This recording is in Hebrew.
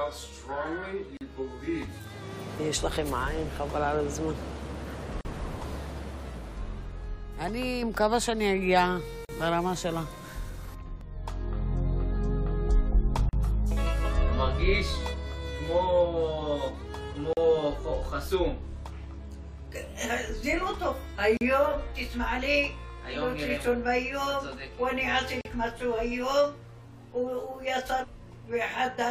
strongly you believe. יש לכם מים, חבל על הזמן. אני מקווה שאני אגיע לרמה שלה. מרגיש כמו, כמו חסום. זה לא היום, תשמע לי, לא ביום, ואני משהו היום, הוא יצא, ואחד